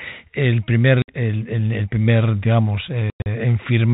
el primer, el, primer digamos, en firmar